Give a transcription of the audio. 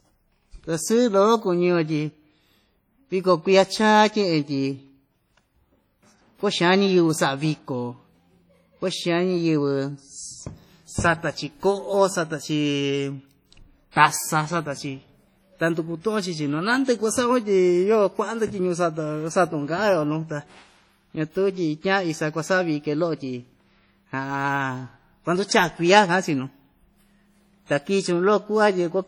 sɨɨ loko kuñi‑yo tyi viko kuiya chaa tye'en tyi kua'a xan ñiyɨvɨ sa'a viko kua'a xan ñiyɨvɨ sata‑chi ko'o sata‑chi taza sata‑chi ta ndukutu'un‑yo chi‑chi nandɨ'ɨ kuasa'un tyi yo kua'a ndatyiñu sata satun ka'an‑yo nu ta ñatu tyi tyaan isa kuasa'a vike lo'o tyi kuanducha kuiya ka'an‑chi nu ta kichun lo'o ku'va tyi